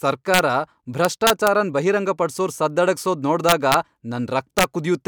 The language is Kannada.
ಸರ್ಕಾರ ಭ್ರಷ್ಟಾಚಾರನ್ ಬಹಿರಂಗಪಡ್ಸೋರ್ ಸದ್ದಡಗ್ಸೋದ್ ನೋಡ್ದಾಗ ನನ್ ರಕ್ತ ಕುದಿಯತ್ತೆ.